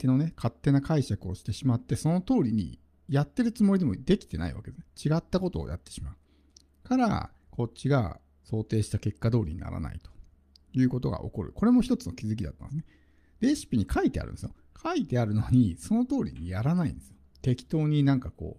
手のね、勝手な解釈をしてしまって、その通りにやってるつもりでもできてないわけですね。違ったことをやってしまう。から、こっちが想定した結果通りにならないということが起こる。これも一つの気づきだったんですね。レシピに書いてあるんですよ。書いてあるのに、その通りにやらないんですよ。適当になんかこ